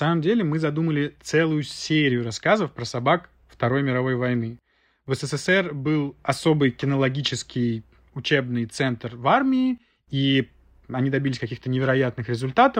самом деле мы задумали целую серию рассказов про собак Второй мировой войны. В СССР был особый кинологический учебный центр в армии, и они добились каких-то невероятных результатов.